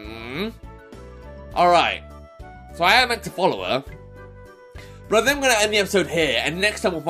Mm. Alright. So I am meant to follow her. But I think I'm going to end the episode here, and next time we'll